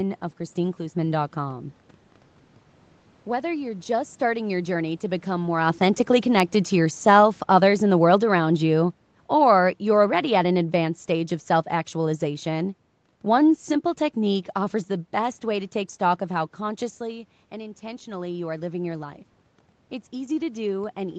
of KristineKlussman.com. Whether you're just starting your journey to become more authentically connected to yourself, others, and the world around you, or you're already at an advanced stage of self actualization, one simple technique offers the best way to take stock of how consciously and intentionally you are living your life. It's easy to do and easy to